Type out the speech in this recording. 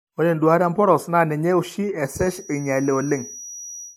Ore enduata emporos naa ninye oshi esesh einyiali oleng.